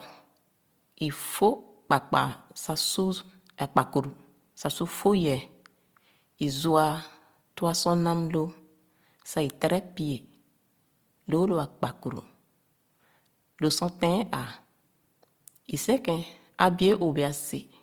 i fōh kpakpaa sah su akpakuru sah su fōh yɛɛ. I zu’a tua sor nam lōō, sah i tere pie lōō lō akpukuru. Lo sor tɛɛn aa, i sikēn, abi’e o’bea si,